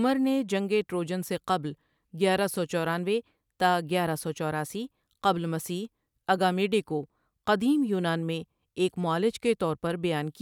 humour نے جنگِ Trojan سے قبل گیارہ سو چورانوے تا گیارہ سو چورایسی قبل مسیح اگامیڈے کو قدیم یونان میں ایک معالج کے طور پر بیان